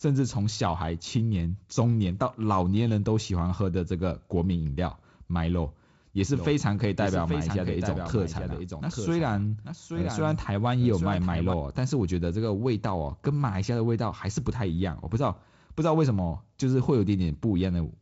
甚至从小孩、青年、中年到老年人都喜欢喝的这个国民饮料 Milo，也是非常可以代表马来西亚的一种特产啊。那虽然，呃，虽然台湾也有卖 Milo，但是我觉得这个味道哦，跟马来西亚的味道还是不太一样。我不知道，不知道为什么，就是会有点点不一样的